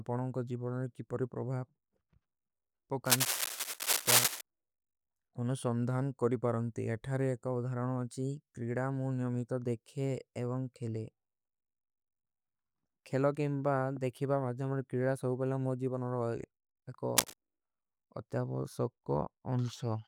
ଆପନୋଂ କୋ ଜୀଵନର କୀ ପରିପ୍ରଭାପ। ପକାନତୀ ତ ଅଥାରେ ଏକ ଉଧାରାନ। ହୋ ଜୀ କ୍ରିଡା ମୁଝ ନିଯମିତୋଂ ଦେଖେ ଏବଂଗ ଖେଲେ ଖେଲୋଂ। କେଂବା ଦେଖେବା ଭାଜେ ମୁଝ କ୍ରିଡା ସଭୁପଲା ମୁଝ ଜୀଵନର। ହୋଗେ ଏକୋ ଅତ୍ଯାପୋ ସକ୍କୋ ଅଂସୋ।